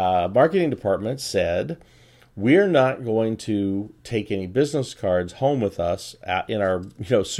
uh, marketing department said, we're not going to take any business cards home with us at, uh, in our you know suit